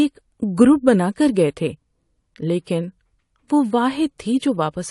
ایک گروپ بنا کر گئے تھے لیکن وہ واحد تھی جو واپس